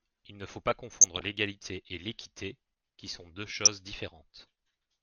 il ne faut pas confondre l’égalité et l’équité, qui sont deux choses différentes.